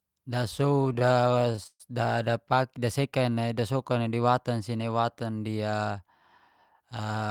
dasow dapaki daseka nai daseka dasoka nai di watan si, ni watan